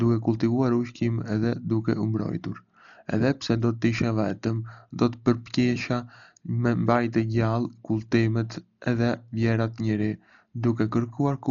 duke kultivuar ushqim edhe duke u mbrojtur. Edhe pse do të isha vetëm, do të përpiqesha me mbajtë gjallë kujtimet edhe vlerat njëríe, duke kërkuar